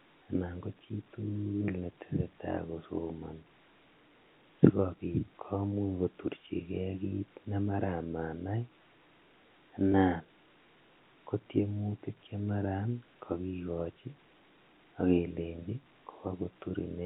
anan ko chitukul netesetai kosomonii sikobiit kimuuch koturchikee kiit nemaran manaii anan kotiemutik chemaran kokikochi okelenchi kobokotur